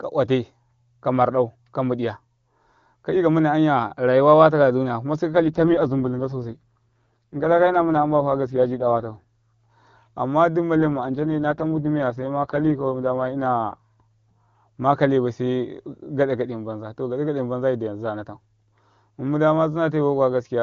ka otai' kamar ɗ aw ka mu ɗ iya. ka; yuka munana 'yanzu rayuwa wataka a ɗ uniya kuma seka kali tami azumbulum tika sosai inka ɗ a kuma munana yambaya fa jiri ji ɗ a watakau amma ɗ umma lenma ancane na tamu timaya sema kaluy kawai mu ɗ a mazina te bai kuwa